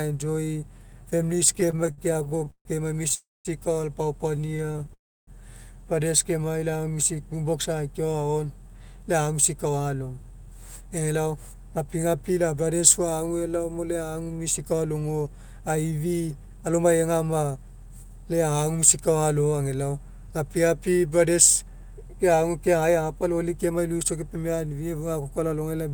enjoy familis kemai keakoko kemai music ao apaopuania brothers ke ak lai agu music boom box akaikiai aga on lai agagu music ao agalogo agelao gapigapi brothers fou aguelao mo lai agu music ao alogo aifi alomai egama lai agagu music ao agalogo agelao gapigapi brothers loli kemai keagai agapa loli kemai lose mo kepenimai afia efua akoko alao alogai lai